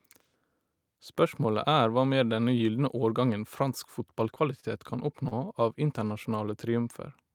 Spørsmålet er hva mer denne gylne årgangen fransk fotballkvalitet kan oppnå av internasjonale triumfer.